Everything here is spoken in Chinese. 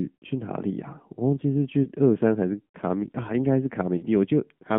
去哪里啊？我忘记是去二三还是卡米啊？应该是卡米利，我就卡